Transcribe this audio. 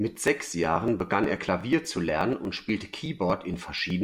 Mit sechs Jahren begann er Klavier zu lernen und spielte Keyboard in verschiedenen